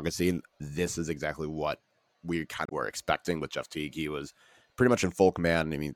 Augustin. This is exactly what we kind were expecting with Jeff Teague. He was pretty much in full command. I mean,